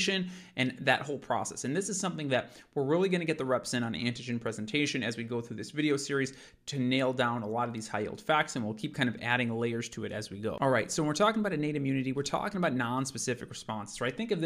and that whole process. And this is something that we're really gonna get the reps in on antigen presentation as we go through this video series to nail down a lot of these high yield facts and we'll keep kind of adding layers to it as we go. All right, so when we're talking about innate immunity, we're talking about non-specific responses, right? Think of